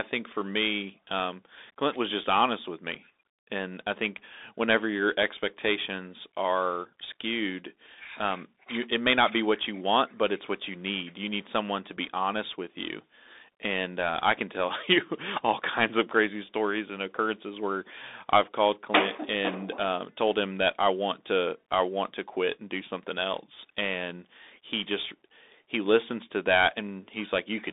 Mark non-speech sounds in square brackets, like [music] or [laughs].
think for me, um, Clint was just honest with me and I think whenever your expectations are skewed, um, you, it may not be what you want, but it's what you need. You need someone to be honest with you. And uh, I can tell [laughs] you all kinds of crazy stories and occurrences where I've called Clint and uh, told him that I want to I want to quit and do something else, and he just he listens to that and he's like, you could